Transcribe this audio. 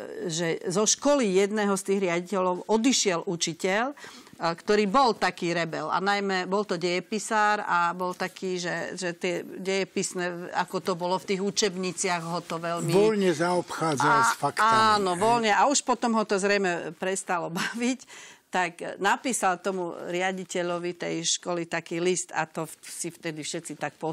že zo školy jedného z tých riaditeľov odišiel učiteľ, e, ktorý bol taký rebel. A najmä bol to dejepisár a bol taký, že, že tie dejepisné, ako to bolo v tých učebniciach, ho to veľmi... Voľne zaobchádzal a, s faktami. Áno, voľne. A už potom ho to zrejme prestalo baviť tak e, napísal tomu riaditeľovi tej školy taký list a to si vtedy všetci tak